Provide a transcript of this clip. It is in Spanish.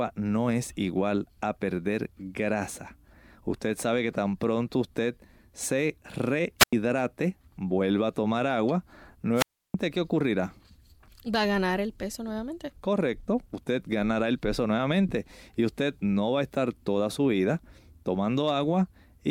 no es igual a perder grasa. Usted sabe que tan pronto usted se rehidrate, vuelva a tomar agua, nuevamente, ¿qué ocurrirá? Va a ganar el peso nuevamente. Correcto, usted ganará el peso nuevamente y usted no va a estar toda su vida tomando agua